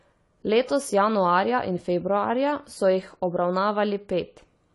Letos januarja in februarja so jih obravnavali pet.